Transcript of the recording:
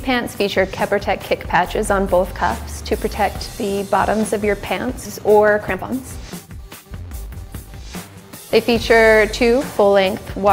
pants feature Keprotec kick patches on both cuffs to protect the bottoms of your pants or crampons. They feature two full-length